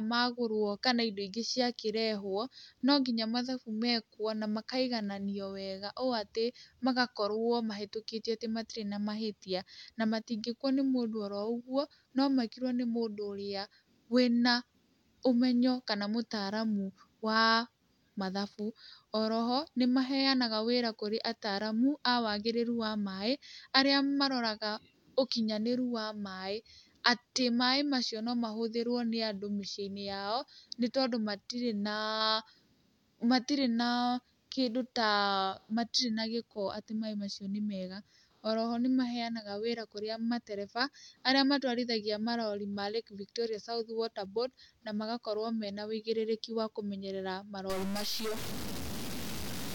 magũrwo kana indo ingĩ cia kĩrehwo, no nginya mathabu mekwo na makaigananio wega ũũ atĩ magakorwo mahetũkĩtio atĩ matirĩ na mahĩtia, na matingĩkwo nĩ mũndũ oroũguo, no mekirwo nĩ mũndũ ũrĩa wĩna ũmenyo, kana mũtaramu wa mathabu, oroho nĩ maheyanaga wĩra kũrĩ ataramu, a wagĩrĩru wa maĩ, arĩa maroraga ũkinyhanĩru wa maĩ, atĩ maĩ macio no mahũthĩrwo nĩ andũ mĩciĩ-inĩ yao, nĩ tondũ matirĩ na matirĩ na kĩndũ taa, matirĩ na gĩko, atĩ maĩ macio nĩ mega, oroho nĩ maheyanaga wĩra kũrĩa matereba, arĩa matwarithagia marori ma Lake Victoria South Water Board na magakorwo mena wĩigĩrĩrĩki wa kũmenyerera marori macio.